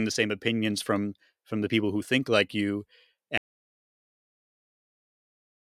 the same opinions from from the people who think like you and